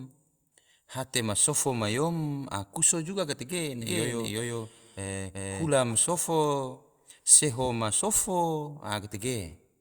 hate ma sofo ma yom, a kuso juga gatege, ene oyo hula ma sofo, seho ma sofo, gatege